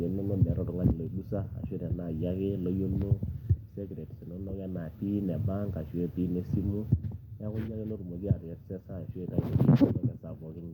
inonok meeta oltung'ani loigusa ashu tenaa iyie ake loyiolo secrets inonok enaa pin e bank ashua pin esimu neeku yie ake lotumoki aeaksesa ashuaitayu iropiani inonok enkata pookin